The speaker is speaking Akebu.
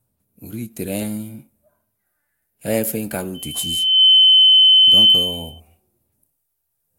wǝ ri tɨrɛ yayǝ́ǝ fɨ yǝ ŋ karɨ otucii. Donc wɔɔ,